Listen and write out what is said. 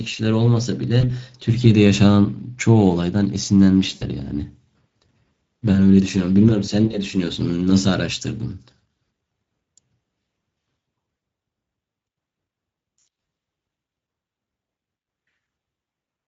kişiler olmasa bile Türkiye'de yaşanan çoğu olaydan esinlenmişler yani. Ben öyle düşünüyorum. Bilmiyorum sen ne düşünüyorsun? Nasıl araştırdın?